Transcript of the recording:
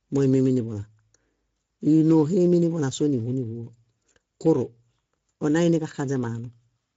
moiminiḃulaŋ. Ínoohe iiminiḃulaŋ sónihuniĥuo. Kuru, onainiġaxaźemaanu,